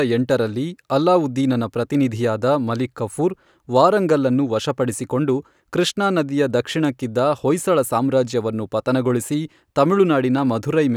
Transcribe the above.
ಎಂಟರಲ್ಲಿ, ಅಲಾವುದ್ದೀನನ ಪ್ರತಿನಿಧಿಯಾದ ಮಲಿಕ್ ಕಫೂರ್ ವಾರಂಗಲ್ಲನ್ನು ವಶಪಡಿಸಿಕೊಂಡು, ಕೃಷ್ಣಾ ನದಿಯ ದಕ್ಷಿಣಕ್ಕಿದ್ದ ಹೊಯ್ಸಳ ಸಾಮ್ರಾಜ್ಯವನ್ನು ಪತನಗೊಳಿಸಿ, ತಮಿಳುನಾಡಿನ ಮಧುರೈ